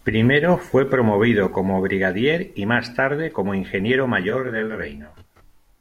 Primero fue promovido como brigadier y más tarde como ingeniero mayor del reino.